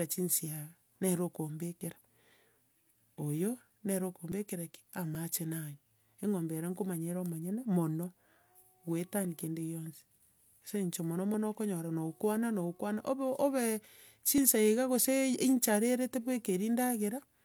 chinsiaga, nero okombekera. oyo, nere okombekera ki? Amache nanywa. Eng'ombe ere nkomanya ere omonyene mono, goetania kende gionsi. Ase eng'encho mono mono okonyora na okwana na okwana obo- obe chinsa iga gose ei- enchara ere tebekeiri ndagera,